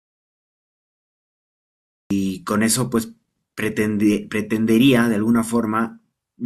y con eso pues pretende- pretendería de alguna forma